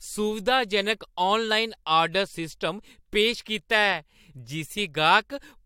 सुविधाजनक online order system पेश कीता ऐ जिस्सी गाह्क